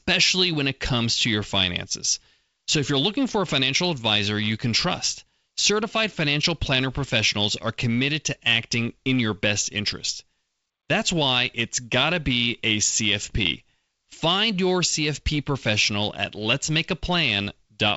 especially when it comes to your finances. So, if you're looking for a financial advisor you can trust, certified financial planner professionals are committed to acting in your best interest. That's why it's gotta be a CFP. Find your CFP professional at letsmakeaplan.org.